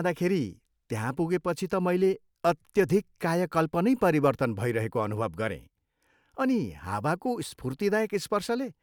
जाँदाखेरि त्यहाँ पुगेपछि त मैले अत्याधिक कायाकल्प नै परिवर्तन भइरहेको अनुभव गरेँ अनि हावाको स्फूर्तिदायक स्पर्शले